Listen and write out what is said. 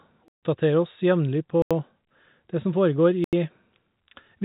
oppdatere oss jevnlig på det som foregår i